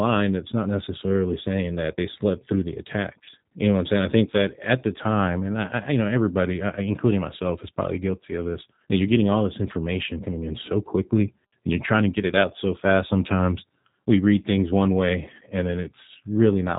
line. It's not necessarily saying that they slept through the attacks. You know what I'm saying? I think that at the time, and I, I you know, everybody, I, including myself, is probably guilty of this. And you're getting all this information coming in so quickly, and you're trying to get it out so fast. Sometimes we read things one way, and then it's really not